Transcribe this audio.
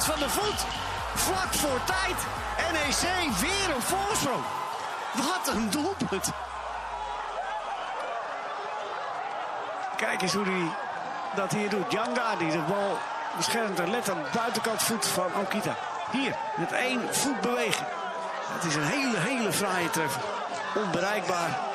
van de voet. Vlak voor tijd. NEC weer een voorsprong. Wat een doelpunt. Kijk eens hoe hij dat hier doet. Janga die de bal beschermt en let aan de buitenkant voet van Okita. Hier, met één voet bewegen. Het is een hele, hele fraaie treffer onbereikbaar